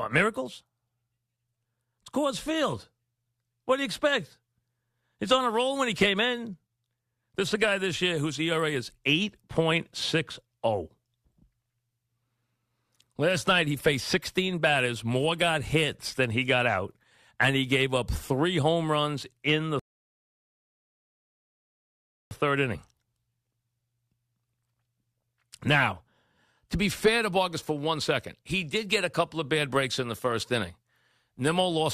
want? Miracles? It's Coors Field. What do you expect? He's on a roll when he came in. This is a guy this year whose ERA is 8.60. Last night he faced 16 batters, more got hits than he got out, and he gave up three home runs in the third inning. Now, to be fair to Vargas for one second, he did get a couple of bad breaks in the first inning. Nimmo lost